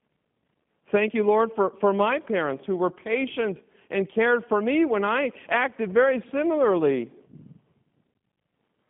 Thank you, Lord, for, for my parents who were patient and cared for me when I acted very similarly